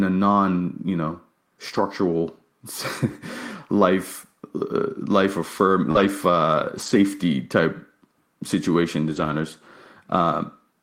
a non, you know, structural life uh, life firm, life uh, safety type situation designers. Uh,